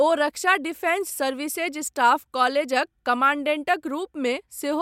ओ रक्षा defence services staff कॉलेजक कमांडेंटक रूपमे सेहो